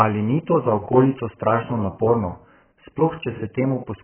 Ali ni to za okolico strašno naporno, sploh če se temu